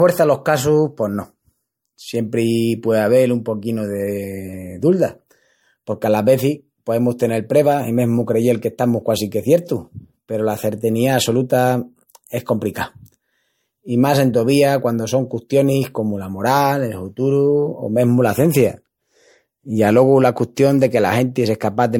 huerça los casus pos no. Siempri puei avel un poquinu de dulda. Porque alas vezis, poemus tenel prevas i mesmu creyel qu'estamus quasi que ciertus, peru la certeniá assoluta es compricá. I más entovía quandu son custionis comu la moral, el huturu o mesmu la cencia. I alogu la custión de que la genti es escapás de